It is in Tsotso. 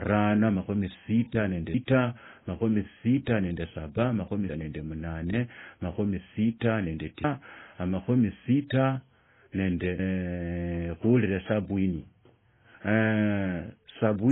karano amakhumi sita nende sita amakhumi sita nende saba amakhumi nende munane amakhumi sita tisa khuurire sabini sabini